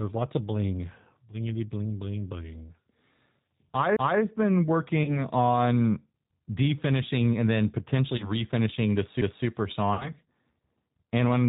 there's lots of bling, blingity bling bling bling. I've been working on definishing and then potentially refinishing the supersonic. And when